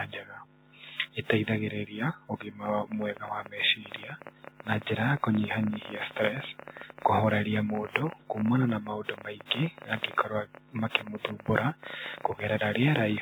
njega, ĩteithagĩrĩria ũgima mwega wa meciria na njíĩa ya kũnyihanyihia stress kũhoreria mũndũ kumana na maũndũ maingĩ mangĩkorwo makĩmũthumbũra kũgerera rĩera